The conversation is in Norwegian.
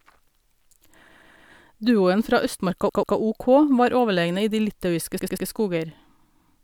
Duoen fra Østmarka OK var overlegne i de litauiske skoger.